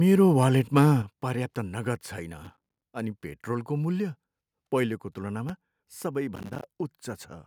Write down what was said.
मेरो वालेटमा पर्याप्त नगद छैन अनि पेट्रोलको मूल्य पहिलेको तुलनामा सबैभन्दा उच्च छ।